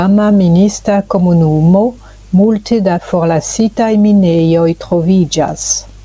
iama minista komunumo multe da forlasitaj minejoj troviĝas.